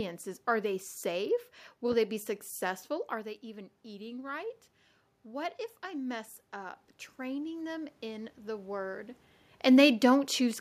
Are they safe? Will they be successful? Are they even eating right? What if I mess up training them in the word and they don't choose